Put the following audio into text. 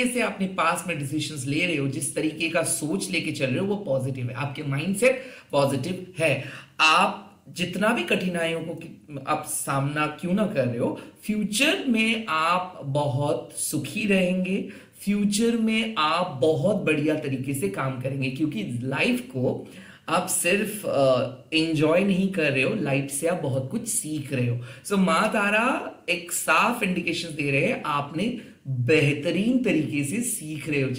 से आपने पास में डिसीजंस ले रहे हो जिस तरीके का सोच लेके चल रहे हो वो पॉजिटिव है आपके माइंडसेट पॉजिटिव है आप जितना भी कठिनाइयों को आप सामना क्यों ना कर रहे हो फ्यूचर में आप बहुत सुखी रहेंगे फ्यूचर में आप बहुत बढ़िया तरीके से काम करेंगे क्योंकि लाइफ को आप सिर्फ एंजॉय नहीं कर रहे हो लाइफ से आप बहुत कुछ सीख रहे हो सो so, माँ तारा एक साफ इंडिकेशन दे रहे हैं आपने बेहतरीन तरीके से सीख रहे हो